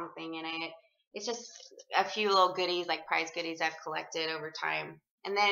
something in it. It's just a few little goodies, like prize goodies I've collected over time. And then